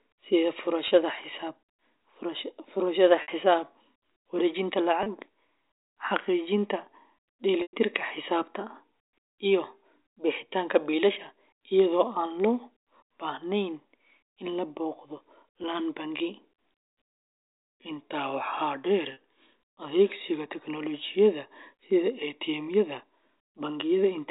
sida furashada xisaab, wareejinta lacagaha, xaqiijinta dheelitirka xisaabta, iyo bixinta biilasha iyadoo aan loo baahnayn in la booqdo laan bangi. Intaa waxaa dheer, adeegsiga tignoolajiyada sida ATM-yada, bangiyada